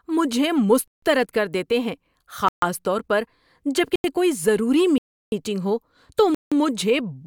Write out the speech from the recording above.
مجھے مسترد کر دیتے ہیں، خاص طور پر جب کہ کوئی ضروری میٹنگ ہو، تو مجھے